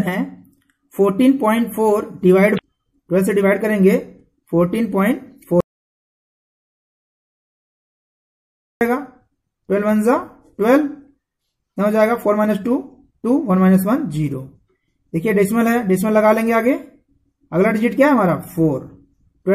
है fourteen point four divide twelve से divide करेंगे फोर्टीन पॉइंट फोर जाएगा ट्वेल्व वन ज़ा ट्वेल्व हो जाएगा four minus two two one minus one zero देखिए डेसिमल है डेसिमल लगा लेंगे आगे अगला डिजिट क्या है हमारा फोर ट्वेल्व